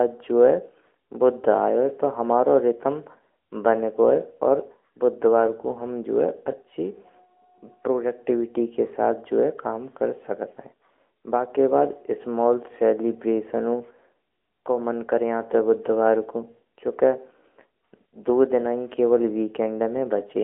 बाद जो है बुध आयो है, तो हमाओ रिथम बन गो है और बुधवार को जो है, हम अछि प्रोडक्टिविटी के साथ काम कर सकतें। बाके बाद स्मॉल सेलिब्रेशनु को मन कर अंतुये बुधवार कू, चूंकि दोए दिना वीकेंड में बच्चे